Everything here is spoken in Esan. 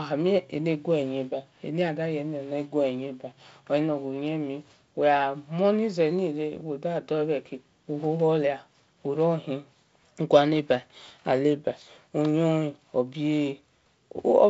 ami onegue yieba ayemie negie ba enoghu yemi wel gha muo nizeni bheran uguale aleba uhun ubiee